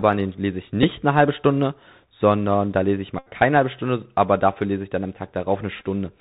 habe, an denen lese ich nicht eine halbe Stunde, sondern da lese ich mal keine halbe Stunde, aber dafür lese ich dann am Tag darauf eine Stunde.